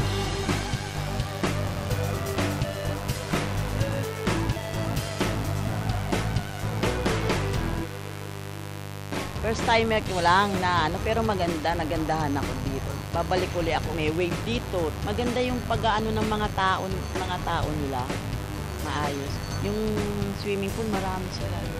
First time lang na ano pero maganda, nagandahan ako dito. Babalik uli ako, may wave dito. Maganda yung pag-aano ng mga tao, mga tao nila. Maayos. Yung swimming pool, marami sila ng swimming pool.